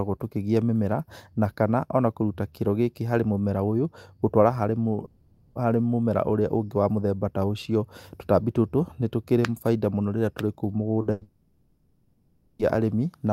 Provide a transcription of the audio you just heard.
tũkĩgia mĩmera. Na kana ona kũruta kiro gĩkĩ harĩ mũmera ũyũ gũtwara harĩ mumera ũrĩa ũngĩ wa mũthemba ta ũcio. Tũtambi tũtũ nĩ tũkĩrĩ bainda mũno rĩrĩa tũkĩrĩ kũu mũgũnda-inĩ arĩmi na